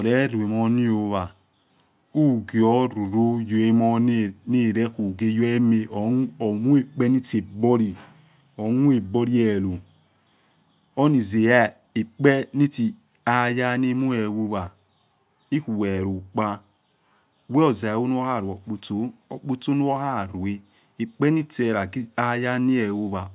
oluluemoniowa hughio roro yemonarekhuye yo ema ormueekpe ekpoli emueepohelo onizehia ekpenitsayana mue wowa ekhuwelookpa wel ozaivo nyioha ruo opotso, opotso nuyoharue ekperutse